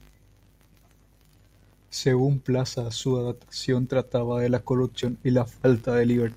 Según Plaza, su adaptación trataba de la corrupción y la falta de libertad.